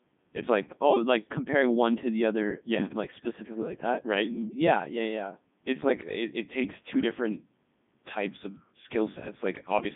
It's like oh, like comparing one to the other, yeah, in, like specifically like that, right? Mm, yeah, yeah, yeah. It's like it, it takes two different types of skill sets, like obviously